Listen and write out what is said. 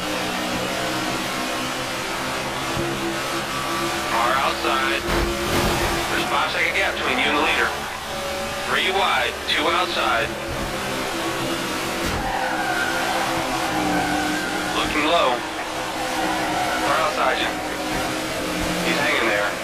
Car outside. There's five second gap between you and the leader. Three wide, two outside. Looking low. Sergeant. He's hanging there.